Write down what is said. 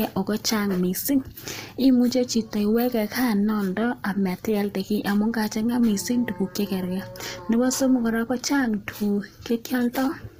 ako chang mising, imuche chito iweke gaa ne aoldoi amatialde kiy amun kachanga mising tuguk che karkei. Nebo somo kora, kochang tuguuk che aldoi,